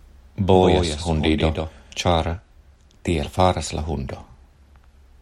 Bojas hundido, ĉar tiel faras la hundo.